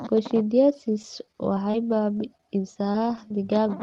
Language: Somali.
Coccidiosis waxay baabi'isaa digaag